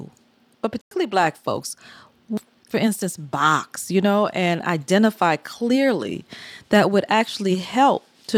but particularly black folks, for instance, box, you know, and identify clearly that would actually help to